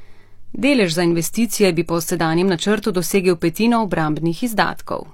Delež za investicije bi po sedanjem načrtu dosegel petino obrambnih izdatkov.